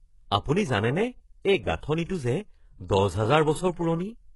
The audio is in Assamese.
আপুনি জানেনে এই গাঁথনিটো যে ১০০০০ বছৰ পুৰণি?